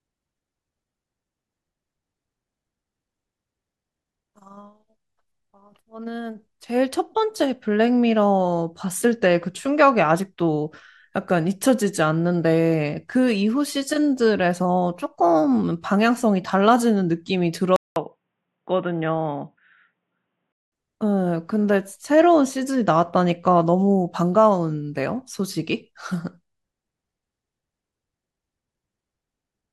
아. 아, 저는 제일 첫 번째 블랙미러 봤을 때 그 충격이 아직도 약간 잊혀지지 않는데 그 이후 시즌들에서 조금 방향성이 달라지는 느낌이 들었었거든요. 네, 근데 새로운 시즌이 나왔다니까 너무 반가운데요, 소식이?